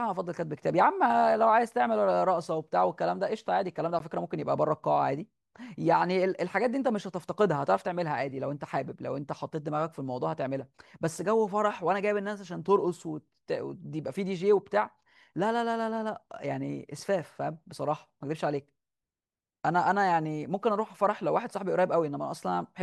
انا افضل كاتب كتاب يا عم لو عايز تعمل رقصه وبتاع والكلام ده قشطه عادي الكلام ده على فكره ممكن يبقى بره القاعه عادي يعني ال- الحاجات دي انت مش هتفتقدها هتعرف تعملها عادي لو انت حابب لو انت حطيت دماغك في الموضوع هتعملها بس جو فرح وانا جايب الناس عشان ترقص وت... وت- يبقى في دي جي وبتاع لا لا لا لا لا لا يعني اسفاف فاهم بصراحه ما اكذبش عليك انا انا يعني ممكن اروح فرح لو واحد صاحبي قريب قوي انما انا اصلا ما